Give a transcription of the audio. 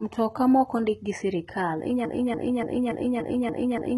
Mtoka ma ok ondiki gi sirkal inyal